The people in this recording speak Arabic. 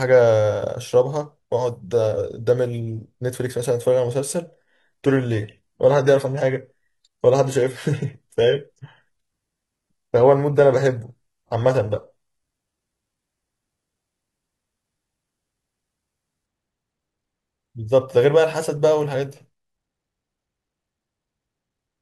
حاجه اشربها واقعد آه، قدام النتفليكس مثلا اتفرج على مسلسل طول الليل ولا حد يعرف عني حاجه ولا حد شايفني فاهم فهو المود ده انا بحبه عامه بقى بالظبط ده غير بقى الحسد بقى والحاجات دي